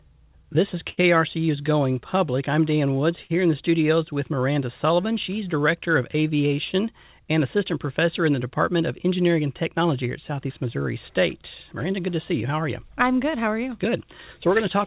This is KRCU's Going Public. I'm Dan Woods here in the studios with Miranda Sullivan. She's Director of Aviation and Assistant Professor in the Department of Engineering and Technology here at Southeast Missouri State. Miranda, good to see you. How are you? I'm good. How are you? Good. So, we're going to talk